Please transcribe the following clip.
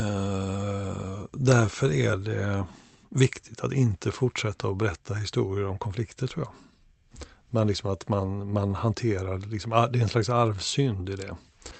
Eh, därför är det viktigt att inte fortsätta att berätta historier om konflikter tror jag. Men liksom att man, man hanterar, liksom, det är en slags arvsynd i det.